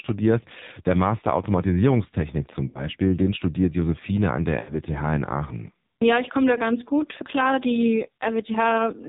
studierst. Der Master Automatisierungstechnik zum Beispiel, den studiert Josephine an der RWTH in Aachen. Ja, ich komme da ganz gut klar. Die RWTH